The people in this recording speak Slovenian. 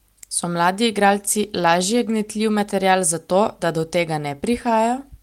So mladi igralci lažje gnetljiv material za to, da do tega ne prihaja?